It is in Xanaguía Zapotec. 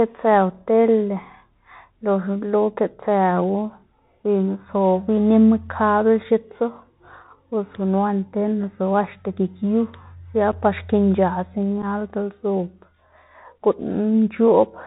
ikëtsëw tele loxna uyelo ukëtsëwu sob inima kabl x̱itsu o si no antena sob axta gik yu sia par xkinc̲h̲a señal diꞌl zob guꞌn nc̲h̲oꞌb,